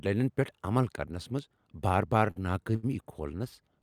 لاینن پیٹھ عمل کرنس منز بار بار ناکٲمی کھولنس